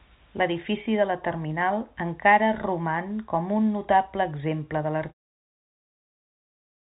L'edifici de la terminal encara roman com un notable exemple de l'arquitectura neoclàssica de Stalin.